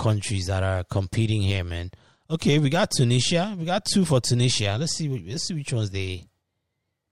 countries that are competing here, man. Okay, we got Tunisia. We got two for Tunisia. Let's see. Let's see which ones they